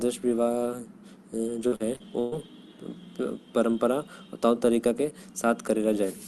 आदर्श विवाह बना देहि।